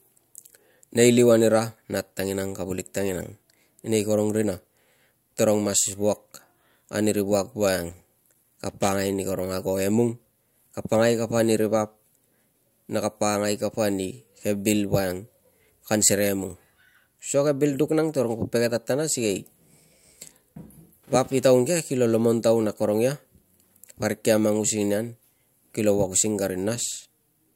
nei liuan ira nat tanginang, kavulik tanginang, enei karong rina tarong mas wuak ani ri wuak woiang ka pakangai ni karong ago emung, ka pakangai kapa ni ri vap, ka pakangai kapa ni ke bil woiang kan serei emung. So ke bil duk nang torong po pege tatana sikei vap i taun ke kilo lomontaun akorong ia, parik kia mang using nia an, kilo wuak using kari nas